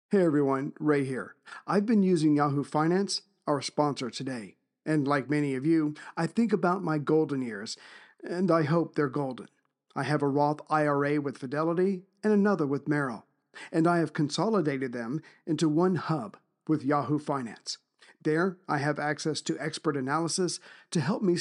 Hey everyone, Ray here. I've been using Yahoo Finance, our sponsor today. And like many of you, I think about my golden years, and I hope they're golden. I have a Roth IRA with Fidelity and another with Merrill, and I have consolidated them into one hub with Yahoo Finance. There, I have access to expert analysis to help me